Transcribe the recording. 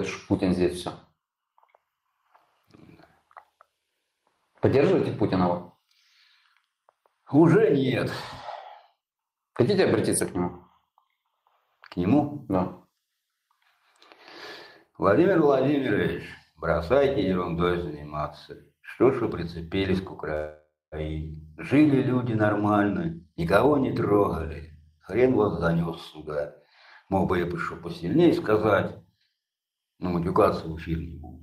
Путин здесь все? Поддерживаете Путинова? Уже нет. Хотите обратиться к нему? К нему? Да. Владимир Владимирович, бросайте ерундой заниматься. Что ж вы прицепились к Украине? Жили люди нормально, никого не трогали. Хрен вас занес сюда. Мог бы я бы еще посильнее сказать, но матюкаться в эфир не буду.